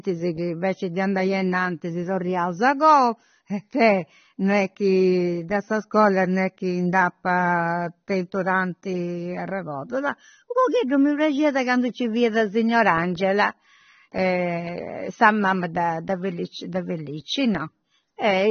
chi invecias de andai a innantis sodigaus a goa, sicchè non est chi de sa iscola, non est chi nd'apa tentu tantis arregordus, là. U' pogheddu mi praxiat candu nci fiat signora Angela, sa mama de de Felice, de Felice, no. Issa,